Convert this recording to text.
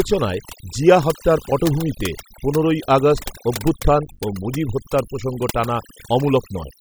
বিবেচনায়, জিয়া হত্যার পটভূমিতে পনেরোই আগষ্ট অভ্যুত্থান ও মুজিব হত্যার প্রসঙ্গ টানা অমূলক নয়